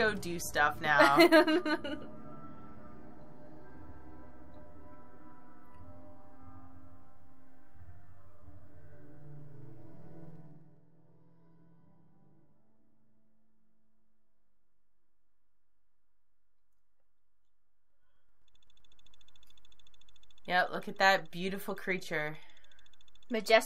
go do stuff now. Yep, look at that beautiful creature. Majestic.